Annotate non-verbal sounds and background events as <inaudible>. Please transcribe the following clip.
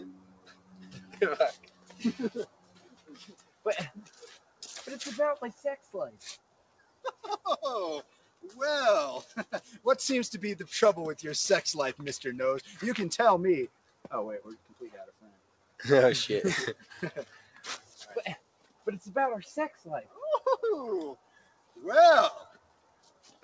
but, but it's about my sex life. Oh, well, <laughs> what seems to be the trouble with your sex life, Mr. Nose? You can tell me. Oh, wait, we're completely out of frame. oh, shit. <laughs> but, but it's about our sex life. Oh, well. Oh,